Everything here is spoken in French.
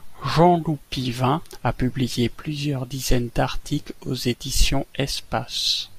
Jean Loup Pivin a publié plusieurs dizaines d’articles aux Éditions Espaces.